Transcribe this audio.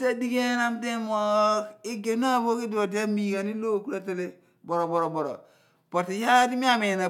adighi ehnam di emoogh ken na aphogh idum odi amiigha ni loor ku ra tehle boroboroboro but iyaar di mi amiin